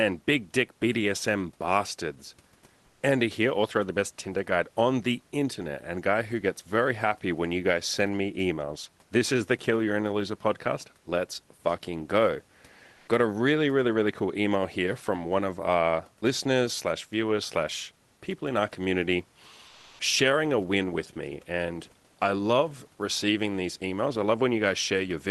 and big dick BDSM bastards. Andy here, author of the best Tinder guide on the internet, and guy who gets very happy when you guys send me emails. This is the Kill Your Inner Loser podcast. Let's fucking go. Got a really, really, really cool email here from one of our listeners slash viewers slash people in our community sharing a win with me. And I love receiving these emails. I love when you guys share your